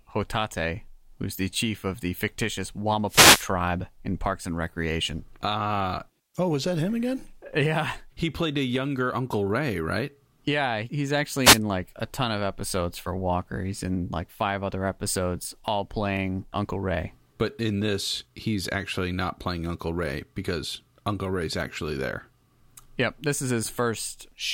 Hotate, who's the chief of the fictitious Wamapoke tribe in Parks and Recreation. Ah, uh, Oh, was that him again? Yeah. He played a younger Uncle Ray, right? Yeah, he's actually in like a ton of episodes for Walker. He's in like five other episodes, all playing Uncle Ray. But in this, he's actually not playing Uncle Ray because Uncle Ray's actually there. Yep, this is his first